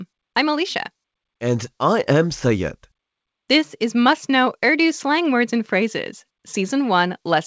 I'm Alicia. And I am Sayed. This is Must Know Urdu Slang Words and Phrases, Season 1, Lesson